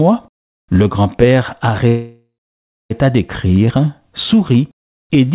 moi Le grand-père arrêta d'écrire, sourit et dit